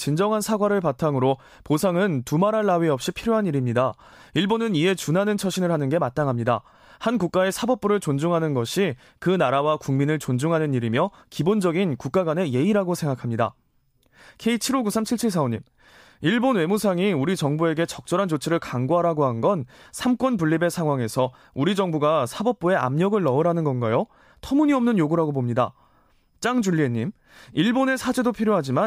진정한 사과를 바탕으로 보상은 두말할 나위 없이 필요한 일입니다. 일본은 이에 준하는 처신을 하는 게 마땅합니다. 한 국가의 사법부를 존중하는 것이 그 나라와 국민을 존중하는 일이며 기본적인 국가 간의 예의라고 생각합니다. K75937745님. 일본 외무상이 우리 정부에게 적절한 조치를 강구하라고 한 건 삼권 분립의 상황에서 우리 정부가 사법부에 압력을 넣으라는 건가요? 터무니없는 요구라고 봅니다. 짱줄리엣님, 일본의 사죄도 필요하지만